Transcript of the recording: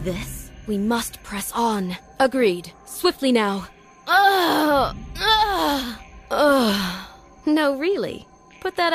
this? We must press on. Agreed. Swiftly now. Ugh! Ugh! Ugh! No, really. Put that